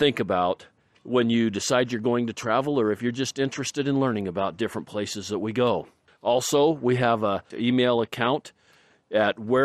think about when you decide you're going to travel or if you're just interested in learning about different places that we go. Also, we have an email account at where